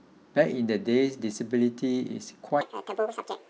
back in the days disability is quite a taboo subject